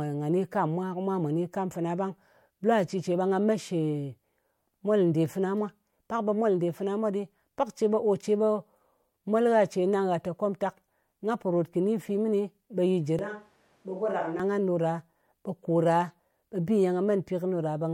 nga ni kam kɨ mwa, ko mwa mwà ni kam, fana ɓang. la ci ce ɓe nga met shɨ mol nɗe fana mwa. Pak ɓe mol kɨ nde fana mwa ɗi. Pak ce ɓe ko ce ɓe mol gha ce nang gha te, komtak nga po rot kɨ ni fi mɨni, ɓi jli ɗang, ɓe go ɗa kɨ nang ngan ɗo ɗa ɓe ko ra, bi ye nga met mpi kɨni ɗa ɗa ɓe